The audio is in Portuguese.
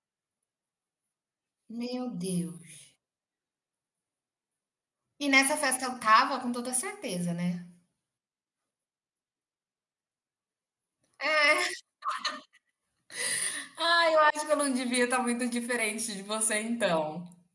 Meu Deus. E nessa festa eu tava com toda certeza, né? Ah, eu acho que eu não devia estar muito diferente de você então.